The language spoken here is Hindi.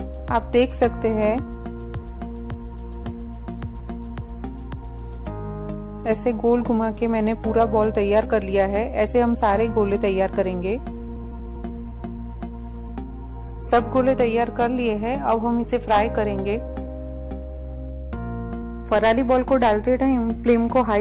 आप देख सकते हैं ऐसे गोल घुमा के मैंने पूरा बॉल तैयार कर लिया है ऐसे हम सारे गोले तैयार करेंगे सब गोले तैयार कर लिए हैं अब हम इसे फ्राई करेंगे फराली बॉल को डालते टाइम फ्लेम को हाई